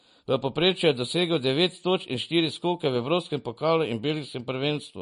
V povprečju je dosegal devet točk in štiri skoke v evropskem pokalu in belgijskem prvenstvu.